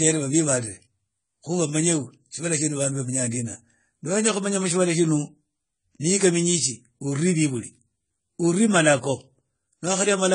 bashiere babibalile bandu bamenya ndina ni wneya khu manya tsia bandu bamenya mushibala tsinu mwihikha minyishi ohule bibuli uhuke malakho ni wakhahula